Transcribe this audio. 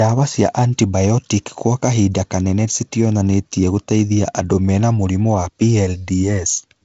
Dawa cia antibiotic kwa kahinda kanene citionanĩtie gũteithia andũ mena mũrimũ wa PLDS